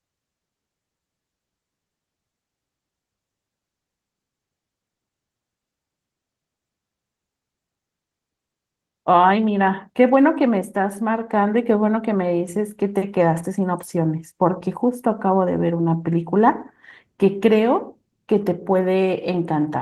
Ay, mira, qué bueno que me estás marcando y qué bueno que me dices que te quedaste sin opciones, porque justo acabo de ver una película que creo que te puede encantar.